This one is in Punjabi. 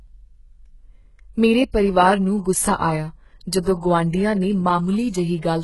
ਮੇਰੇ ਪਰਿਵਾਰ ਨੂੰ ਗੁੱਸਾ ਆਇਆ ਜਦੋਂ ਗੁਆਂਢੀਆਂ ਨੇ ਮਾਮੂਲੀ ਜਿਹੀ ਗੱਲ